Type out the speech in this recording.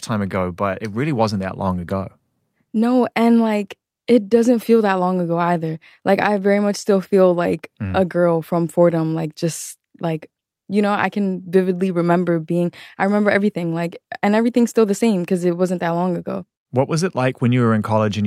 lifetime ago, but it really wasn't that long ago. No, and like it doesn't feel that long ago either. Like I very much still feel like mm. a girl from Fordham, like just like you know, I can vividly remember being I remember everything, like and everything's still the same because it wasn't that long ago. What was it like when you were in college and